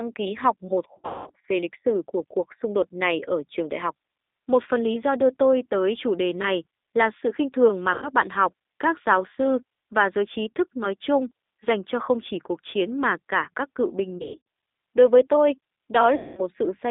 ký học một khóa học về lịch sử của cuộc xung đột này ở trường đại học. Một phần lý do đưa tôi tới chủ đề này là sự khinh thường mà các bạn học các giáo sư và giới trí thức nói chung dành cho không chỉ cuộc chiến mà cả các cựu binh Mỹ. Đối với tôi, đó một sự sai